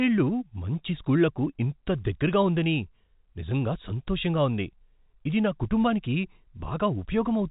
ఇల్లు మంచి స్కూళ్ళకు ఇంత దగ్గరగా ఉందని నిజంగా సంతోషంగా ఉంది. ఇది నా కుటుంబానికి బాగా ఉపయోగం